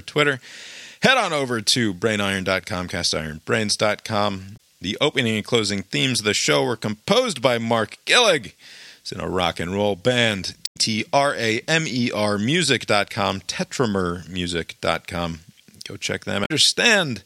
Twitter. Head on over to brainiron.com, castironbrains.com. The opening and closing themes of the show were composed by Mark Gillig. It's in a rock and roll band, T R A M E R music.com, tetramermusic.com. Go check them understand